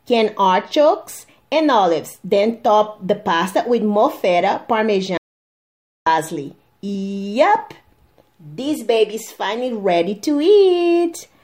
canned artichokes, and olives. Then top the pasta with mozzarella, parmesan, parsley. Yup! This baby is finally ready to eat.